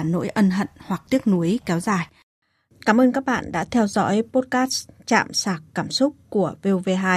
nỗi ân hận hoặc tiếc nuối kéo dài. Cảm ơn các bạn đã theo dõi podcast Chạm sạc cảm xúc của VOV2.